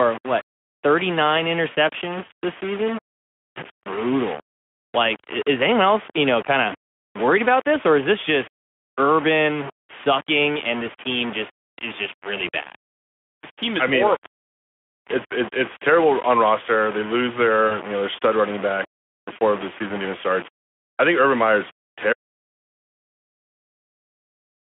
what 39 interceptions this season. That's brutal. Like, is anyone else you know kind of worried about this, or is this just Urban sucking and this team just is just really bad? This team is I mean, horrible. It's, it's it's terrible on roster. They lose their you know their stud running back before the season even starts. I think Urban Meyer's terrible,